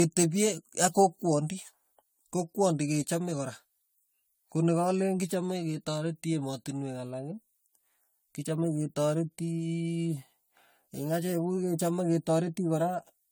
ketepi ak kokwandit, kokwandi kechame kora konikaleen kichame ketareti emotinwek alak kichame ketareti eng' acheke kuy kechame ketareti kora